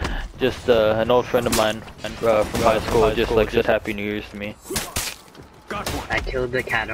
just uh, an old friend of mine uh, from high school just like said Happy New Year's to me. I killed the